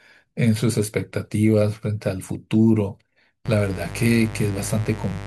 en sus expectativas frente al futuro. La verdad que, que es bastante